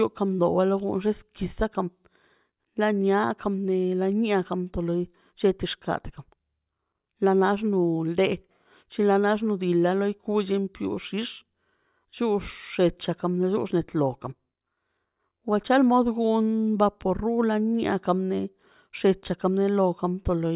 ando wolo o restikisakan la niakan de la niakan de to loi lletixka kanan la naxlə llinla nox dil la loi kux umpioxix chuxe chakan do lubxex lokan wa chal modul dun bapo rulan nie naka nien xech nika lob jam to loi